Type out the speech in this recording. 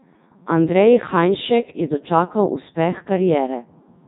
Andrej Hajnšek je dočakal uspeh kariere.